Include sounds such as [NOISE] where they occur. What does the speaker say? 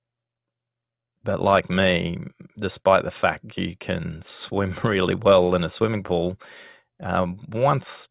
But like me, despite the fact you can [LAUGHS] swim really well in a swimming pool, um, once